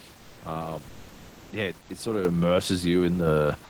um, yeah, it, it, sort of immerses you in the